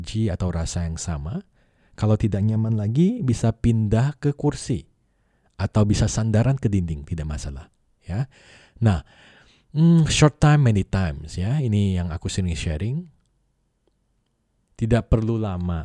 energi atau rasa yang sama. Kalau tidak nyaman lagi, bisa pindah ke kursi atau bisa sandaran ke dinding tidak masalah ya nah hmm, short time many times ya ini yang aku sering sharing tidak perlu lama